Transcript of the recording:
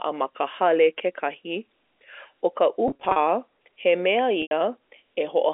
a ma ka hale kekahi. ʻO ka ʻūpā, he mea ia e